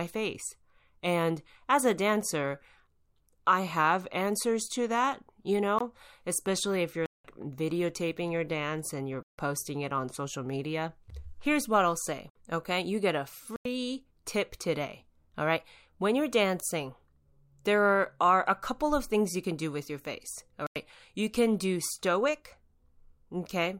face? And as a dancer, I have answers to that you know? Especially if you're like videotaping your dance and you're posting it on social media. Here's what I'll say, okay? You get a free tip today, all right? When you're dancing, there are a couple of things you can do with your face, all right? You can do stoic, okay?